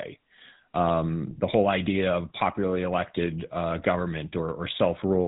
way um, the whole idea of popularly elected uh, government or, or self-rule